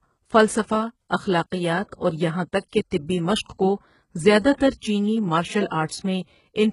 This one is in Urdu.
فلسفہ، اخلاقیات، اور یہاں تک کہ طبی مشق کو زیادہ تر چینی مارشل آرٹس میں